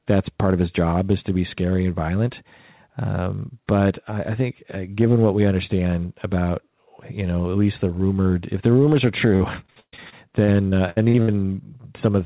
that's part of his job is to be scary and violent. Um, but I, I think, uh, given what we understand about, you know, at least the rumored, if the rumors are true, then uh, and even some of